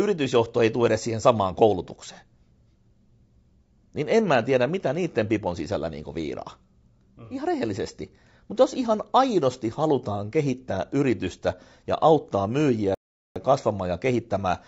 yritysjohto ei tule edes siihen samaan koulutukseen. Niin en mä tiedä, mitä niiden pipon sisällä niin viiraa. Mm. Ihan rehellisesti. Mutta jos ihan aidosti halutaan kehittää yritystä ja auttaa myyjiä kasvamaan ja kehittämään,